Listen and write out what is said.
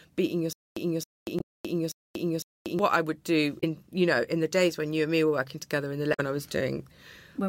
beating yourself what I would do in you know in the days when you and me were working together in the when I was doing when